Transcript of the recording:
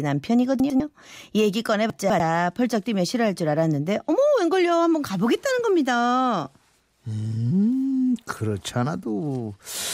남편이거든요. 얘기 꺼내봤자 펄쩍 뛰며 싫어할 줄 알았는데 어머 웬걸요 한번 가보겠다는 겁니다. 음, 그렇지 않아도